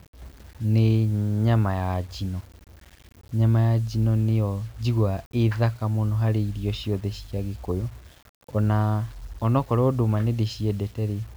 nĩ nyama ya njino. Nyama ya njino nĩyo njiguaga ĩĩ thaka mũno harĩ irio ciothe cia gĩkũyũ. Onokorwo ndũma nĩ ndĩciendete rĩ,